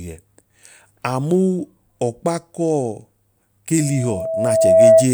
oyẹ. Amuu ọkpa k'elihọ n'achẹ ge je